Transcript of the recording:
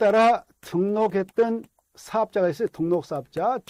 따라 등록했던 사업자가 있어요. 등록사업자,